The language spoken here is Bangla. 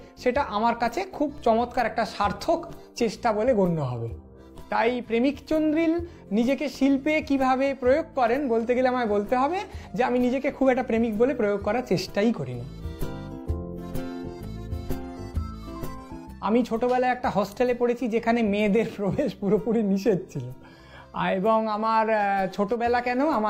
সেটা আমার কাছে খুব চমৎকার একটা সার্থক চেষ্টা বলে গণ্য হবে তাই প্রেমিক চন্দ্রিল নিজেকে শিল্পে কিভাবে প্রয়োগ করেন বলতে গেলে আমায় বলতে হবে যে আমি নিজেকে খুব একটা প্রেমিক বলে প্রয়োগ করার চেষ্টাই করিনি আমি ছোটবেলায় একটা হস্টেলে পড়েছি যেখানে মেয়েদের প্রবেশ পুরোপুরি নিষেধ ছিল এবং আমার ছোটোবেলা কেন আমার